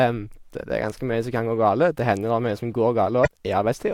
det Det er ganske mye som kan gå galt, det hender det er mye som går galt òg, i arbeidstida.